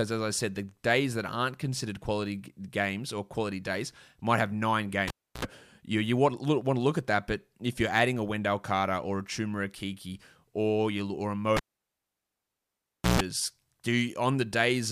as I said, the days that aren't considered quality games or quality days might have nine games. you you want, look, want to look at that. But if you're adding a Wendell Carter or a Chuma Okeke or you or a Mo Bridges, do you, on the days